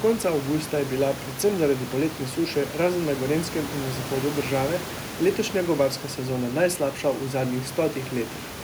konca avgusta je bila, predvsem zaradi poletne suše, razen na Gorenjskem in na zahodu države, letošnja gobarska sezona najslabša v zadnjih stotih letih.